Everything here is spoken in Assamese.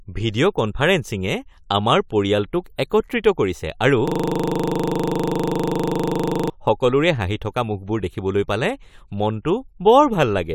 ভিডিঅ’-কনফাৰেন্সিঙে আমাৰ পৰিয়ালটোক একত্ৰিত কৰিছে আৰু সকলোৰে হাঁহি থকা মুখবোৰ দেখিবলৈ পালে মনটো বৰ ভাল লাগে